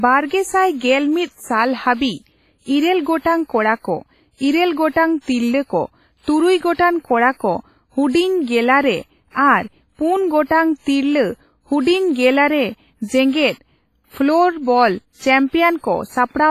ᱵᱟᱨᱜᱮᱥᱟᱭ ᱜᱮᱞᱢᱤᱛ ᱥᱟᱞ ᱦᱟᱹᱵᱤᱡ, ᱤᱨᱟᱹᱞ ᱜᱚᱴᱟᱝ ᱠᱚᱲᱟ ᱠᱚ, ᱤᱨᱟᱹᱞ ᱜᱚᱴᱟᱝ ᱛᱤᱨᱞᱟᱹ ᱠᱚ, ᱛᱩᱨᱩᱭ ᱜᱚᱴᱟᱝ ᱠᱚᱲᱟ ᱠᱚ ᱦᱩᱰᱤᱧᱼᱜᱮᱞᱟᱨᱮ ᱟᱨ ᱯᱩᱱ ᱜᱚᱴᱟᱝ ᱛᱤᱨᱞᱟᱹ ᱦᱩᱰᱤᱧᱼᱜᱮᱞᱟᱨᱮ ᱡᱮᱜᱮᱫ ᱯᱷᱚᱞᱳᱨᱵᱟᱞ ᱪᱮᱢᱯᱤᱭᱚᱱ ᱠᱚ ᱥᱟᱯᱲᱟᱣ